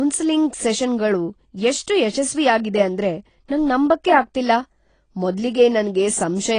Counselling ಸೆಷನ್ಗಳು ಎಷ್ಟು ಯಶಸ್ವಿಯಾಗಿದೆ ಅಂದ್ರೆ ನಂಗ್ ನಂಬಕ್ಕೆ ಆಗ್ತಿಲ್ಲ. ಮೊದ್ಲಿಗೆ ನನ್ಗೆ ಸಂಶಯ